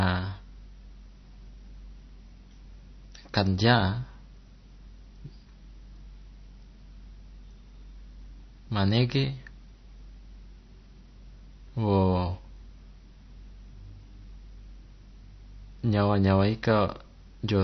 karja manege wo nyawa nyawa ika jo